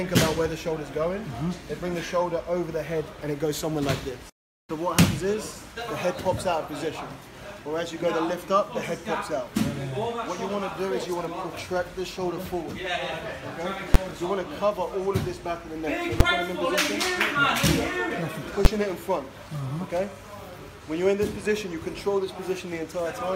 think about where the shoulder's going. Mm -hmm. They bring the shoulder over the head and it goes somewhere like this. So what happens is, the head pops out of position. Or as you go to lift up, the head pops out. What you want to do is you want to protract the shoulder forward. Okay? So you want to cover all of this back of the neck. So pushing it in front. Mm-hmm. Okay? When you're in this position, you control this position the entire time.